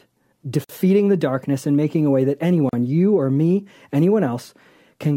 defeating the darkness and making a way that anyone, you or me, anyone else, can